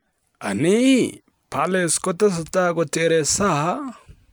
Anii Palace kotesetai kotere Zaha?